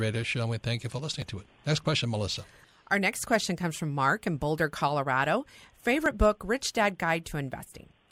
Radio Show, and we thank you for listening to it. Next question, Melissa. Our next question comes from Mark in Boulder, Colorado. Favorite book, Rich Dad Guide to Investing.